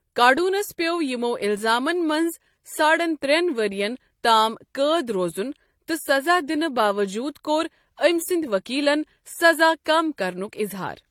کارڈونَس پِٮ۪وٚو یِمو اِلزامَن منٛز ساڑَن ترٛٮ۪ن ؤرۍ یَن تام قٲد روزُن تہٕ سزا دِننہٕ باوٚوجوٗد کوٚر أمۍ سٕند وکیلَن سزا کم کرنُکھ اِظہار۔